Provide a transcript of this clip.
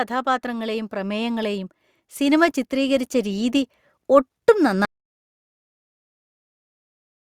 കഥാപാത്രങ്ങളെയും പ്രമേയങ്ങളെയും സിനിമ ചിത്രീകരിച്ച രീതി ഒട്ടും നന്നായില്ല.